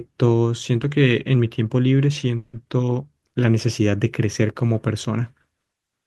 proyectos. Siento que en mi tiempo libre siento la necesidad de crecer como persona.